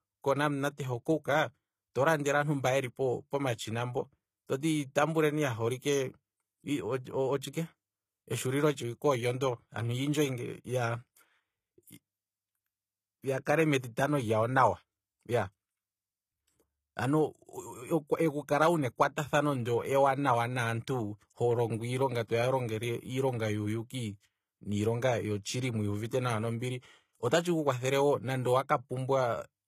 konamunate ho coke, to landele aantu mba yeli pomatshina mbo, toti tambuleni ya holike otshike, eshulilo tshiwike olyo ndo, aantu yii enjoying ya kale metitano lyawo nawa, ano okukala wuna ekwatathano ndono ewanawa naantu holongo iilonga yuuyuki niilonga yotshili, otatshi ku kwathele wo nande owaka pumbwa